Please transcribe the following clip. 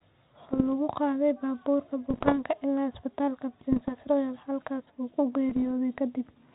Wuxuu lagu qaaday baabuurka bukaanka ilaa isbitaalka Princess Royal, halkaasoo uu ku geeriyooday kadib.